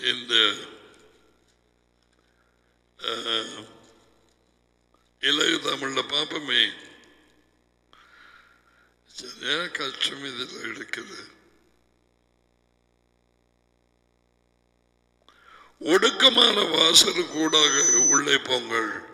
இந்த இலகு தமிழில் பார்ப்போமே சரியான கஷ்டம் இதில் எடுக்குது ஒடுக்கமான வாசல் கூட உள்ளே போங்கள்